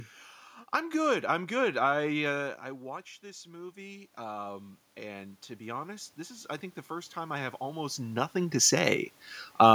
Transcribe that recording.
I'm good. I'm good. I uh, I watched this movie, um, and to be honest, this is I think the first time I have almost nothing to say.